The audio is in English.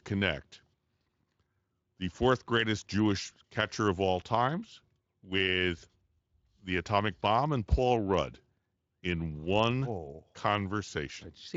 connect the fourth greatest Jewish catcher of all times with the atomic bomb and Paul Rudd in one oh. conversation. Did you say